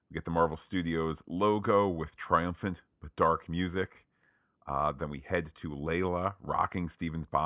We get the Marvel Studios logo with triumphant but dark music. Uh, then we head to Layla rocking Steven's